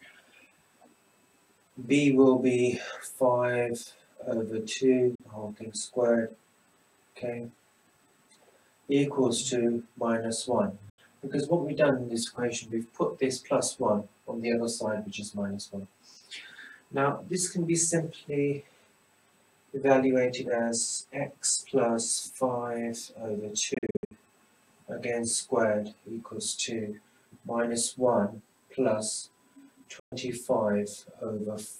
b will be 5 over 2, the whole thing squared, okay, equals to minus 1. Because what we've done in this equation, we've put this plus 1 on the other side, which is minus 1. Now, this can be simply evaluated as x plus 5 over 2, again squared, equals to minus 1 plus 25 over